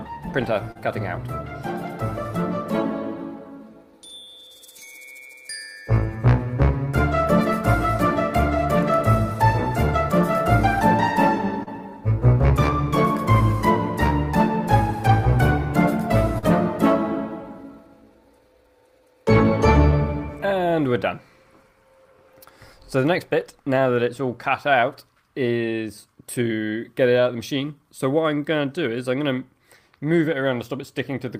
printer cutting out. And we're done. So the next bit, now that it's all cut out, is to get it out of the machine. So what I'm going to do is I'm going to move it around to stop it sticking to the